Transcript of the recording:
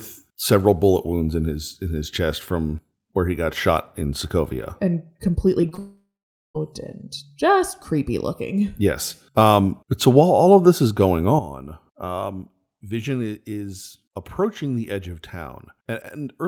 with several bullet wounds in his in his chest from where he got shot in Sokovia, and completely grayed out and just creepy looking. Yes. Um. But So while all of this is going on, um, Vision is approaching the edge of town. And, and, earlier in